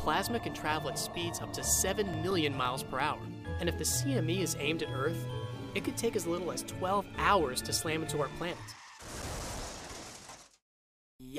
plasma can travel at speeds up to 7 million miles per hour. And if the CME is aimed at Earth, it could take as little as 12 hours to slam into our planet.